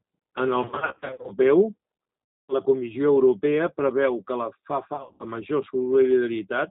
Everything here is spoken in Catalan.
En el marc europeu, la Comissió Europea preveu que fa falta major solidaritat